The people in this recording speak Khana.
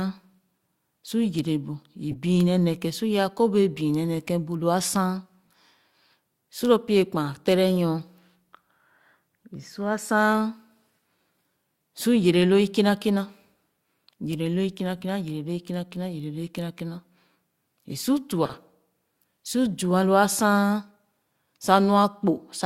su yere bu i bii ne ne kén su ye akɔbee büne nek’èn bu lo asan su lo pie kpaa tere nyor i su a san su yere loo ikmekina yere loo ikina kina yere loo ikinakina yere loo ikinakina i su tuah su zua lo a saa sa lua kpo sa